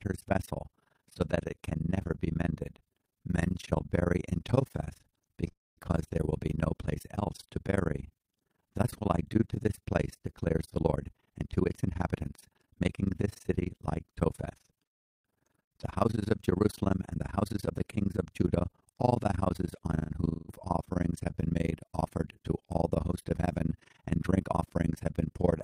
vessel, so that it can never be mended. Men shall bury in Topheth because there will be no place else to bury. Thus will I do to this place, declares the Lord, and to its inhabitants, making this city like Topheth. The houses of Jerusalem and the houses of the kings of Judah, all the houses on whose offerings have been made, offered to all the host of heaven, and drink offerings have been poured